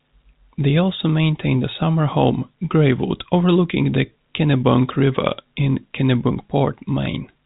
They also maintained a summer home, "Greywood", overlooking the Kennebunk River in Kennebunkport, Maine.